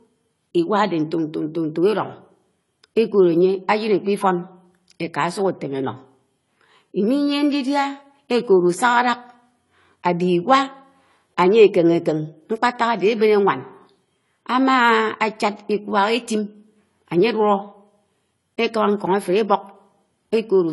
iḡwa ãde ñto̱k ñto̱k ñto̱k ẽlo̱n, éko̱d ãnye̱ ãjen ñkpifo̱n èka ãsuk ãtem ãno. Imiyie ñdidia̱ éko̱lo̱ ũsahãlák ade̱ igw̄aye ekéyekén mkp̄atãk ãde ébeṉ ewan. am̃a ãchad ikw̄aha étim ében éwan, áye árolo̱, ékam̄a ñko̱n ãfelé ébo̱k